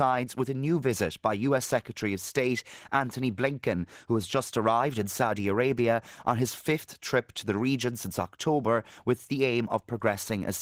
coincides with a new visit by US Secretary of State Antony Blinken, who has just arrived in Saudi Arabia on his fifth trip to the region since October with the aim of progressing a